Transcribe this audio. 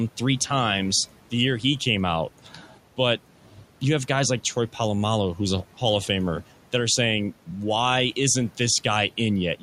him three times the year he came out. But you have guys like Troy Polamalu, who's a Hall of Famer, that are saying, "Why isn't this guy in yet?"